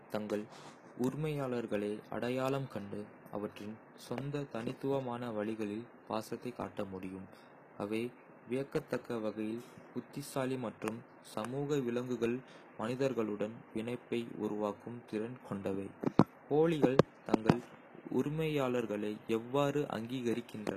தங்கள் உரிமையாளர்களை அடையாளம் கண்டு, அவற்றின் சொந்த தனித்துவமான வழிகளில் பாசத்தைக் காட்ட முடியும். அவை வியக்கத்தக்க வகையில் புத்திசாலி மற்றும் சமூக விலங்குகள் மனிதர்களுடன் பிணைப்பை உருவாக்கும் திறன் கொண்டவை. கோழிகள் தங்கள் உரிமையாளர்களை எவ்வாறு அங்கீகரிக்கின்றன